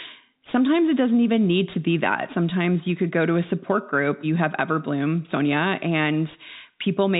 Sometimes it doesn't even need to be that. Sometimes you could go to a support group. You have Everbloom, Sonia, and people may